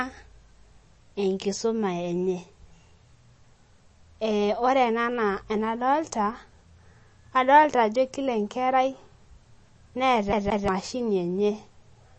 enkisuma enye. Ore ena enaa enadolta, adolta ajo kila enkerai neeta emashini enye.